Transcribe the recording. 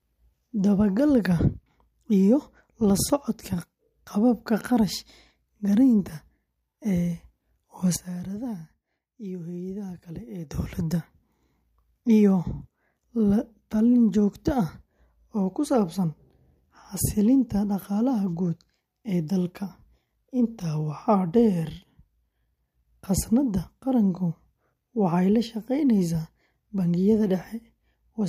dabagalka iyo la socodka qaababka kharash garaynta ee wasaaradaha iyo hay’adaha kale ee dowladda, iyo la-talin joogto ah oo ku saabsan xasilinta dhaqaalaha guud ee dalka; intaa waxaa dheer, khasnadda qaranku waxay la shaqeysaa Bangiga Dhexe,